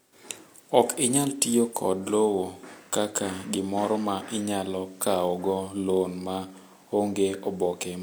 Ok inyal tiyo kod lowo kaka gimoro ma inyalo kawo go loan ma onge oboke